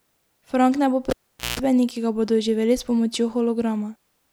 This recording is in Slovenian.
Frank ne bo glasbenik, ki ga bodo oživeli s pomočjo holograma.